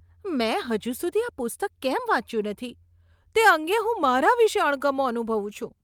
મેં હજુ સુધી આ પુસ્તક કેમ વાંચ્યું નથી, તે અંગે હું મારા વિશે અણગમો અનુભવું છું.